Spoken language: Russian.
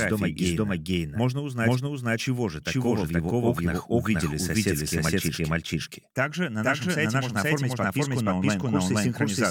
из дома Гейна. Можно узнать, чего же такого в его окнах увидели соседские мальчишки. Также на нашем сайте можно оформить подписку на онлайн-курсы синхронизации